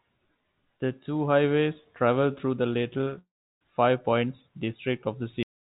The two highways travel through the Little Five Points district of the city.